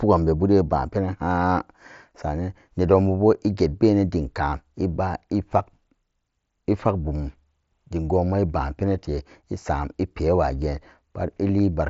paggan bebuden eba'an pena ha'an sanan nedon bubo eget benan dimka'an eba-efatg, efag bum dim go'on buma eba'an penate esam epewa geen illibarka